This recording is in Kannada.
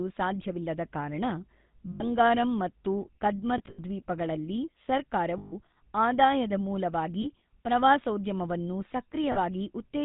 ಸಾಧ್ಯವಿಲ್ಲದ ಕಾರಣ, ಬಂಗಾರಮ್ ಮತ್ತು ಕದ್ಮತ್ ದ್ವೀಪಗಳಲ್ಲಿ ಸರ್ಕಾರವು ಆದಾಯದ ಮೂಲವಾಗಿ ಪ್ರವಾಸೋದ್ಯಮವನ್ನು ಸಕ್ರಿಯವಾಗಿ